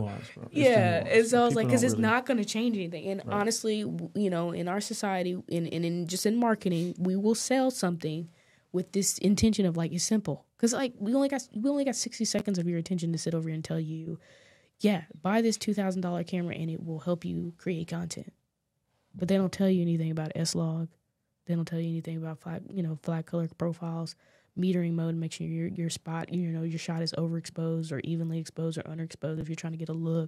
Nuance, yeah, and so I was like, because it's not gonna change anything. And right. honestly, you know, in our society, in, in in just in marketing, we will sell something with this intention of like it's simple. Because like we only got we only got sixty seconds of your attention to sit over here and tell you, yeah, buy this two thousand dollar camera and it will help you create content. But they don't tell you anything about S log. They don't tell you anything about flat, you know, flat color profiles metering mode make sure your your spot you know your shot is overexposed or evenly exposed or underexposed if you're trying to get a look